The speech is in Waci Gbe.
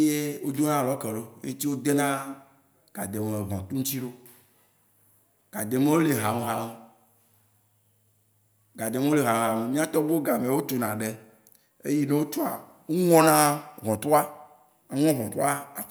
ye wó de na lɔke ɖo. Ye ŋutsi wó dena gademe le ʋɔtru ŋutsi ɖo. Gademe wó li hame hame. Gademe wó li hame hame. Mía tɔgbuiwó be gamea, wó tuna ɖe, eyi ne wó tua, wó ŋɔ na ʋɔtrua, ne eŋɔ ʋɔtrua, aƒui